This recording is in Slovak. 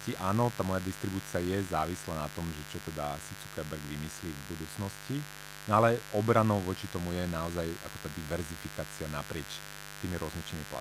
áno, tá moja distribúcia je závislá na tom, že čo teda si Zuckerberg vymyslí v budúcnosti, no ale obranou voči tomu je naozaj ako tá diverzifikácia naprieč tými rozličnými